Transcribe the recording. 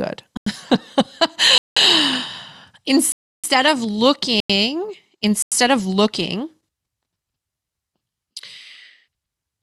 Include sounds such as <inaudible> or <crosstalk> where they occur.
good. <laughs> instead of looking, instead of looking,